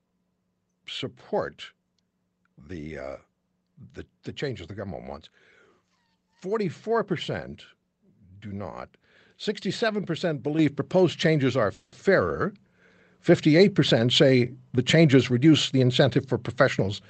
support the uh, the, the changes the government wants. 44% do not. 67% believe proposed changes are fairer. 58% say the changes reduce the incentive for professionals